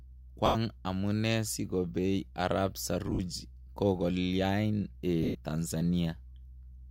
,kwang amune si ko bei ap saruji kokolayn eeh Tanzania